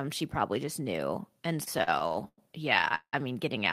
she probably just knew and so yeah i mean getting